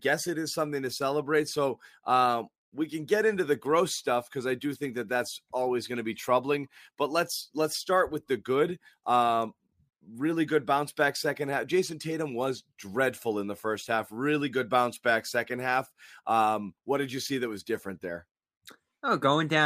guess it is something to celebrate. So uh, we can get into the gross stuff because I do think that that's always going to be troubling. But let's let's start with the good. Um, really good bounce back second half. Jayson Tatum was dreadful in the first half. Really good bounce back second half. Um, what did you see that was different there? Oh, going